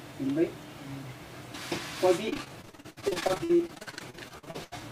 কোনো